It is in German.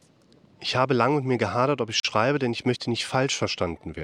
Ich habe lange mit mir gehadert, ob ich schreibe, denn ich möchte nicht falsch verstanden